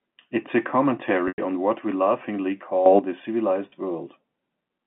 It's a commentary on what we laughingly call the civilized world.